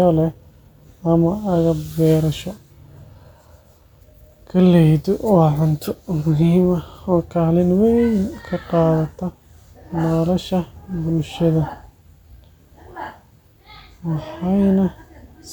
leh ama agab beerasho. Galleydu waa cunto muhiim ah oo kaalin weyn ka qaadata nolosha bulshada, waxayna